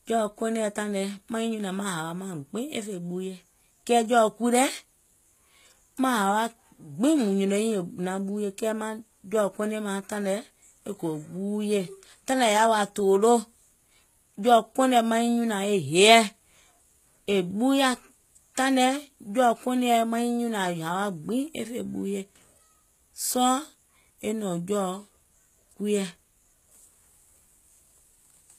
Jɔ̀ɔ̀ kɔnèɛ taìŋ nɛɛ̀ maiŋ nyùnàŋ maŋ hàwa màŋ gbiŋ e fè ɓuuyè. Kɛɛ jɔ̀ɔ̀ kui lɛ̀ maŋ hàwa gbiŋ mùŋ nyùnòiŋ è naŋ ɓuuyè, kɛɛ maŋ jɔ̀ɔ̀ kɔnè maŋ taìŋ nɛɛ̀, gò ɓuuyè, taìŋ nɛ è yaà wa tòloò, jɔ̀ɔ̀ kɔnèɛ maiŋ nyùnàŋ e heiɛ̀, è ɓuuyà. Taìŋ nɛɛ̀ jɔ̀ɔ̀ kɔnèɛ maiŋ nyùnàŋ hàwa gbiŋ e fè ɓuuyè, sɔɔ̀ e nɔ̀ŋ jɔ̀ɔ̀ kuiɛ̀.